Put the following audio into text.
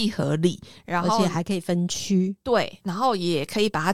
合理，然后而且还可以分区，对，然后也可以把它